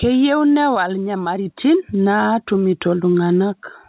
Keyieu newal nyamalaritin naatumito ltung'ana